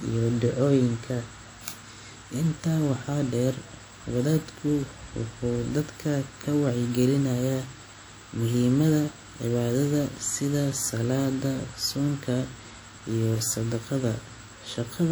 iyo ducooyinka. Intaa waxaa dheer, wadadku wuxuu dadka ka wacyigeliyaa muhiimadda cibaadada sida salaadda, soonka, iyo sadaqada. Shaqadan